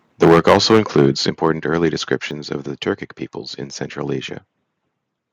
The work also includes important early descriptions of the Turkic peoples in Central Asia.